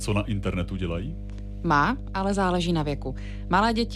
co na internetu dělají? Má, ale záleží na věku. Malé děti,